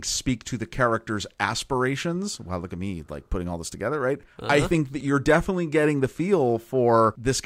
speak to the character's aspirations. Wow, look at me, like putting all this together, right? Uh-huh. I think that you're definitely getting the feel for this